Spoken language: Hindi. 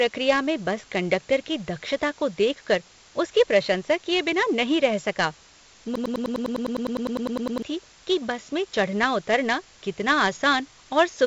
प्रक्रिया में बस कंडक्टर की दक्षता को देख कर उसकी प्रशंसा किए बिना नहीं रह सका। थी कि बस में चढ़ना उतरना कितना आसान और